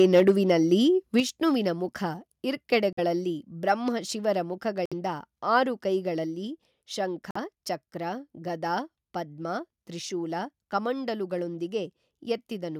ನಡುವಿನಲ್ಲಿ ವಿಷ್ಣುವಿನ ಮುಖ ಇರ್ಕೆಡೆಗಳಲ್ಲಿ ಬ್ರಹ್ಮ ಶಿವರ ಮುಖಗಳಿಂದ ಆರು ಕೈಗಳಲ್ಲಿ, ಶಂಖ, ಚಕ್ರ, ಗದಾ, ಪದ್ಮ ತ್ರಿಶೂಲ ಕಮಂಡಲುಗಳೊಂದಿಗೆ ಎತ್ತಿದನು